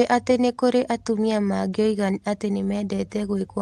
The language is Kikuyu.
atĩ nĩ kũrĩ atumia mangoiga atĩ nĩ mendete gwĩkwo